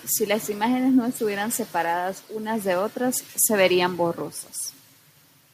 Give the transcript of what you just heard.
si las imágenes no estuvieran separadas unas de otras, se verían borrosas.